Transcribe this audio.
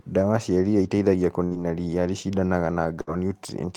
Dawa ya riia ĩteithagia kũnina riia rĩcidanaga na ngao niutrienti.